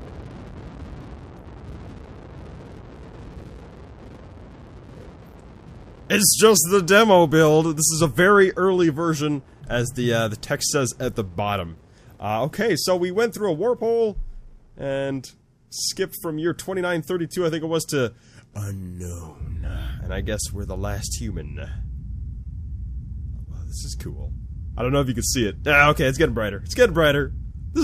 It's just the demo build. This is a very early version as the, uh, the text says at the bottom. Uh, okay, so we went through a warp hole and skipped from year 2932, I think it was, to unknown. And I guess we're the last human. Well, this is cool. I don't know if you can see it. Ah, okay, it's getting brighter. It's getting brighter. This